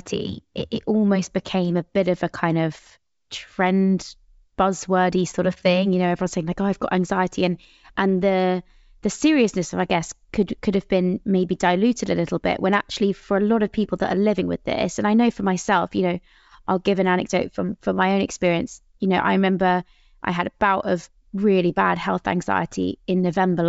It, it almost became a bit of a kind of trend buzzwordy sort of thing you know everyone's saying like oh i've got anxiety and and the the seriousness of, I guess, could could have been maybe diluted a little bit when actually for a lot of people that are living with this, and I know for myself, you know, I'll give an anecdote from from my own experience. You know, I remember I had a bout of really bad health anxiety in November